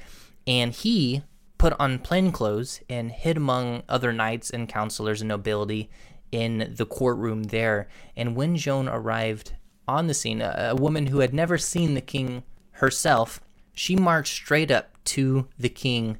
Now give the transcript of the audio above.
and he put on plain clothes and hid among other knights and counselors and nobility in the courtroom there. And when Joan arrived on the scene, a, a woman who had never seen the king herself, she marched straight up to the king